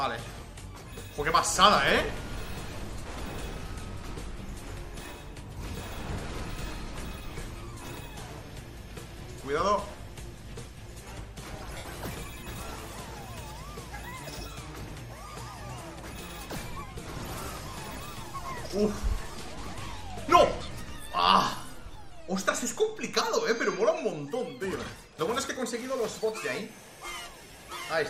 Vale. qué pasada, ¿eh?